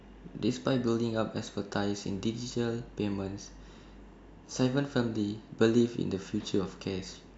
despite building up expertise in digital payments Sivan firmly believes in the future of cash